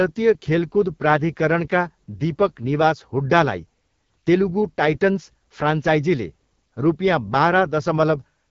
भारतीय खेलकुद प्राधिकरणका दीपक निवास हुड्डालाई तेलुगु टाइटन्स फ्रान्चाइजीले रुपियाँ बाह्र दसमलव